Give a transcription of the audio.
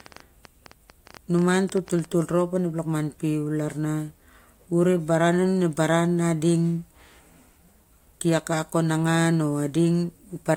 numau toh toltol rop onep lakman pui ap u re ep baran nun ep baran na ding ki akak kon angau oh na ding i